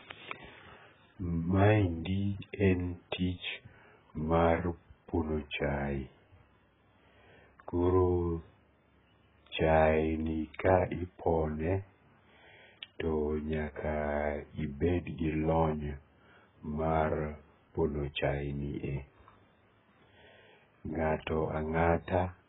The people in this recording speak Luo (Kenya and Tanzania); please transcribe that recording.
Maendi en tich mar pono chaye koro, chaeni ka ipone to nyaka ibed gi lony mar pono chaye, nga'to anga'ta